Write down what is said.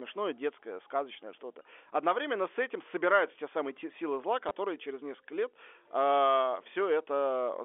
смешное, детское, сказочное что-то, одновременно с этим собираются те самые силы зла, которые через несколько лет э, а, все это,